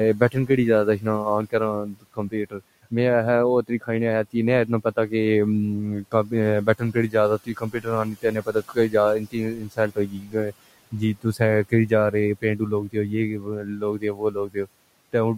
بیٹھن کیجائے یا نہ آن کرکمپیوٹر میں وہاں تری کھائی ہے یا تی نہیں پتا کہ بیٹن کڑی جا زتی کمپیوٹر آنے پتا تھا کہ بڑی جاتی ہے انسلیٹ ہوئی جی تو سہیل کی جا رہی ہے پینڈ لوگ یہ لوگ وہ لوگ تھے اور